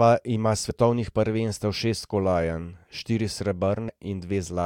ima s svetovnih prvenstev šest kolajn, štiri srebrne in dve